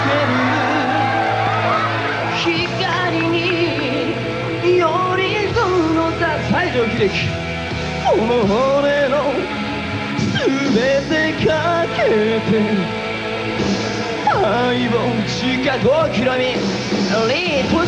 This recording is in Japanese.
明ける光に寄り添うのさ西城秀樹の骨の全てかけて愛をちかをきらみリープ